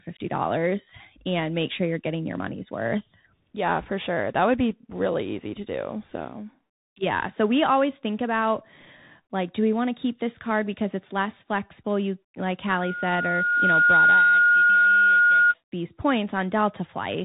$250 and make sure you're getting your money's worth. Yeah, for sure. That would be really easy to do. So, yeah. So, we always think about like do we want to keep this card because it's less flexible you like hallie said or you know brought up you can only use this these points on delta flights